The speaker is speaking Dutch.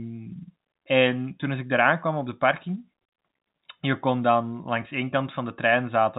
en toen als ik eraan kwam op de parking, je kon dan langs één kant van de trein zaten